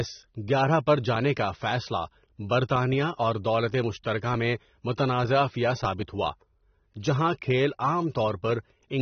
گیارہ پر جانے کا فیصلہ برطانیہ اور دولت مشترکہ میں متنازعہ فیہ ثابت ہوا جہاں کھیل عام طور پر